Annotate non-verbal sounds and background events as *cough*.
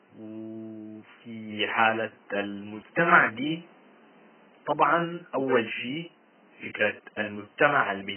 و *hesitation* في حالة المجتمع دي، طبعا اول شي فكرة المجتمع